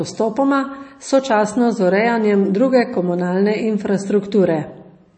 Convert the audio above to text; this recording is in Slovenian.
postopoma, sočasno z urejanjem druge komunalne infrastrukture.